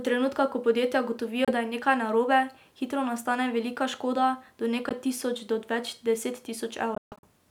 trenutka, ko podjetja ugotovijo, da je nekaj narobe, hitro nastane velika škoda, od nekaj tisoč do več desettisoč evrov.